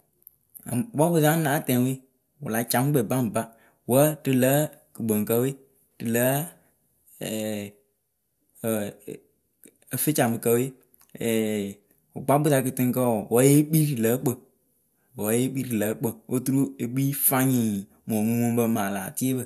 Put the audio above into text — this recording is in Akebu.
wʊkpakpǝ nya na tɛŋ we wɨ la ca mɨ kpɛ baŋba wǝ rɨlǝ kɨkpɨŋkǝ we pɨlǝ ǝfǝcamɨkǝ we wɨkpakpǝ sa kɨtɨŋkǝ wɔɔ wǝ yee kpii lǝǝkpɨŋ wǝ yee kpii rɨ lǝǝkpɩŋ oturu ekpi fayɩŋ momumuŋbǝ malatiepǝ